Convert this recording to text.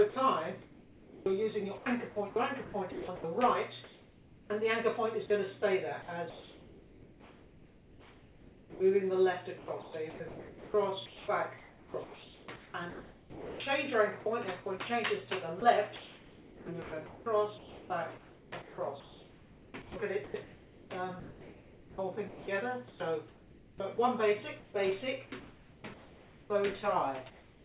tie, you're using your anchor point. Your anchor point is on your right, and the anchor point is going to stay there as you're moving the left across. So you're moving across, back, across. And you're going to change your anchor point. The anchor point changes to the left, and you're going across, back, across. Look at it, to, um, to the whole thing together. So, but one basic, basic, bow tie